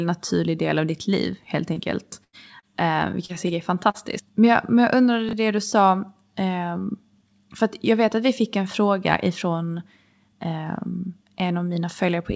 naturlig del av ditt liv helt enkelt. Eh, vilket jag tycker är fantastiskt. Men jag, men jag undrade det du sa, eh, för att jag vet att vi fick en fråga ifrån eh, en av mina följare på